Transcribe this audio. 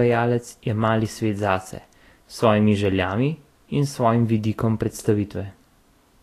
izvajalec je mali svet zase, s svojimi željami in svojim vidikom predstavitve.